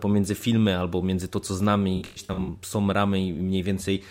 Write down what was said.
pomiędzy filmy albo między to, co znamy i gdzieś tam są ramy i mniej więcej